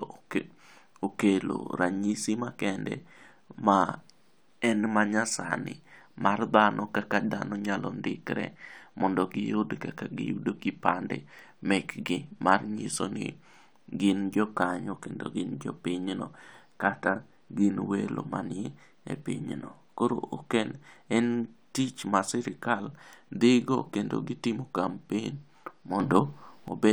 okelo ranyisi makende ma en ma nyasani mar dhano kaka dhano nyalo ndikre mondo giyud kaka gi yudo kipande mekgi manyiso ni gin jo kanyo kendo gin jo piny no kata gin welo manie pinyno. Koro en tich ma sirkal dhigo kendo gitimo kampen mondo obed